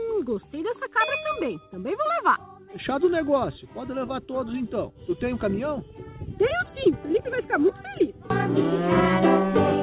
gostei dessa cabra também. Também vou levar. Fechado o negócio. Pode levar todos então. Tu tem um caminhão? Tenho sim. Felipe vai ficar muito feliz.